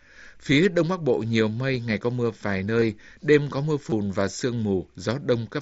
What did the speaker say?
Phía Đông Bắc Bộ nhiều mây, ngày có mưa vài nơi, đêm có mưa phùn và sương mù, gió đông cấp